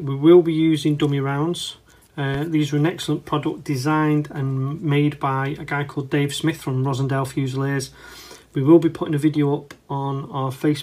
We will be using dummy rounds. Uh, these are an excellent product designed and made by a guy called Dave Smith from Rosendale Fusiliers. We will be putting a video up on our Facebook